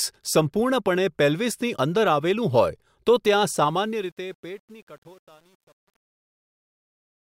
સંપૂર્ણપણે પેલ્વિસની અંદર આવેલું હોય, તો ત્યાં સામાન્ય રીતે પેટની કઠોરતાની સંપૂર્ણ ગેરહાજરી હોય છે.